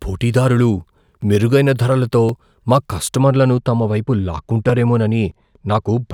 పోటీదారులు మెరుగైన ధరలతో మా కస్టమర్లను తమ వైపు లాక్కుంటారేమోనని నాకు